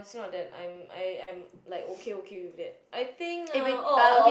it's not that I'm I'm I'm like okay okay with that I think uh oh oh oh